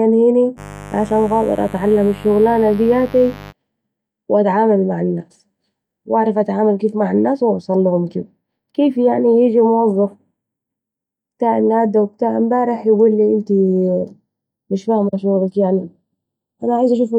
هني علشان اتعلم الشغلانه دياتي و اتعامل مع الناس و أعرف كيف اتعامل مع الناس و اوصلهم كيف ، كيف يعني يجي موظف بتاع انهدي و و بتاع امبارح يقولي أنتِ مش فاهمه شغلك يعني أنا عايزة